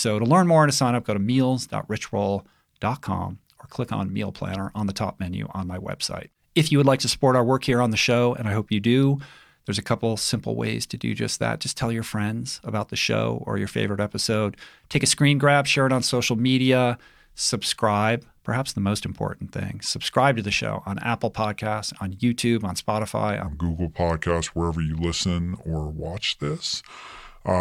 So to learn more and to sign up, go to meals.richroll.com or click on Meal Planner on the top menu on my website. If you would like to support our work here on the show, and I hope you do, there's a couple simple ways to do just that. Just tell your friends about the show or your favorite episode. Take a screen grab, share it on social media, subscribe. Perhaps the most important thing subscribe to the show on Apple Podcasts, on YouTube, on Spotify, on Google Podcasts, wherever you listen or watch this. Uh,